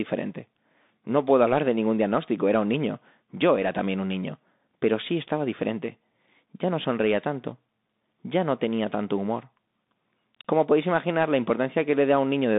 diferente. No puedo hablar de ningún diagnóstico, era un niño. Yo era también un niño. Pero sí estaba diferente. Ya no sonreía tanto. Ya no tenía tanto humor. Como podéis imaginar, la importancia que le da a un niño de